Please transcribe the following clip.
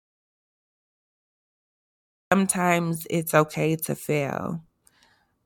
sometimes it's okay to fail.